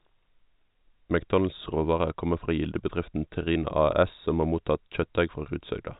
McDonalds råvarer kommer fra Gilde-bedriften Terina AS som har mottatt kjøttdeig fra Rudshøgda.